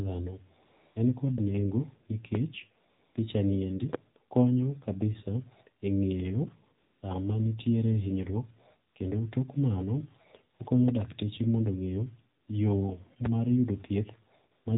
dhano. En kod nengo nikech picha ni endi konyo kabisa e ng'iyo kama nitiere inyruok kendo tok mano okonyo dakteche mondo ong'e yo mar yudo thieth ma